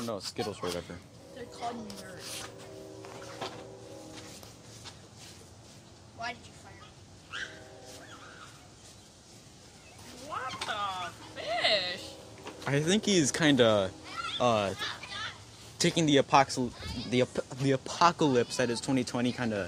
know, Skittles or whatever. They're called nerds. Why did you fire me? What the fish? I think he's kind of uh, taking the, apoxy- the, ap- the apocalypse that is 2020 kind of.